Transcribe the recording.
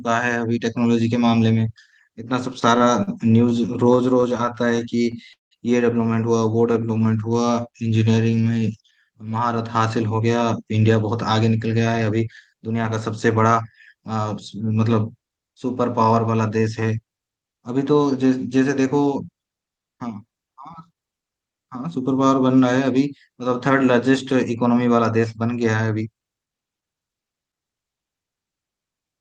चुका है अभी टेक्नोलॉजी के मामले में इतना सब सारा न्यूज़ रोज रोज आता है कि ये डेवलपमेंट हुआ वो डेवलपमेंट हुआ इंजीनियरिंग में महारत हासिल हो गया इंडिया बहुत आगे निकल गया है अभी दुनिया का सबसे बड़ा आ, स- मतलब सुपर पावर वाला देश है अभी तो जै, जैसे देखो हाँ हाँ, हाँ सुपर पावर बन रहा है अभी मतलब थर्ड लार्जेस्ट इकोनॉमी वाला देश बन गया है अभी